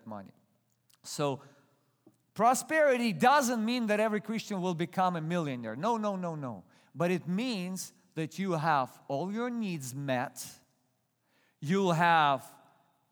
money. So, prosperity doesn't mean that every Christian will become a millionaire. No, no, no, no. But it means that you have all your needs met, you'll have